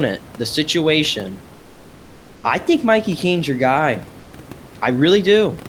the situation, I think Mikey Keene's your guy. I really do.